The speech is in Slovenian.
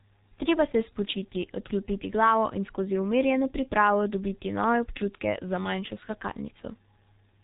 Treba se je spočiti, odklopiti glavo in skozi umirjeno pripravo dobiti nove občutke za manjšo skakalnico.